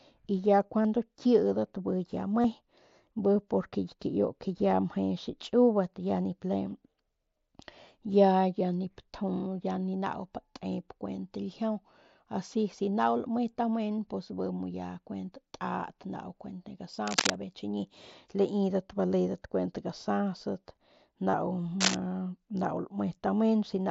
y ya cuando kidat bi ya me bi porque ya mje xichubat ya ya nip tju ni nau ptep ljiau asi si nau lame tamen pus bi ya kuent tat nau ne gasas pues chiñi laidat baledat kuent gasasat nau lame tamen si nau